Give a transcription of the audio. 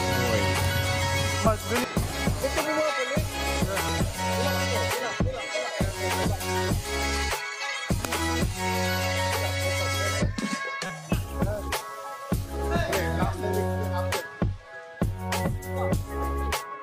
Diba? Gusto mo mga kulit? Ilang kayo? Ilang, ilang, ilang.